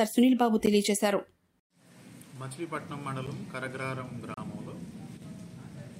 సునీల్ బాబు తెలియజేశారు మచిలీపట్నం మండలం కరగ్రారం గ్రామంలో